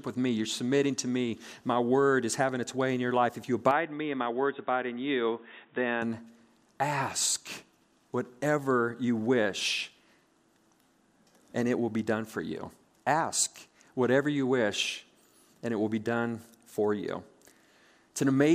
with me. You're submitting to me. My word is having its way in your life. If you abide in me and my words abide in you, then ask whatever you wish, and it will be done for you. Ask whatever you wish, and it will be done for you. It's an amazing